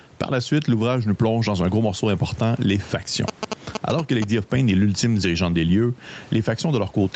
Par la suite, l'ouvrage nous plonge dans un gros morceau important, les factions. Alors que Lady of Pain est l'ultime dirigeante des lieux, les factions de leur côté